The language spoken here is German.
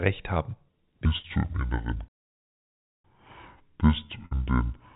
Recht haben, bist du im inneren Bist du in den.